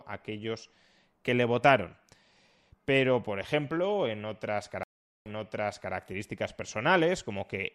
aquellos que le votaron. Pero, por ejemplo, en otras características personales, como que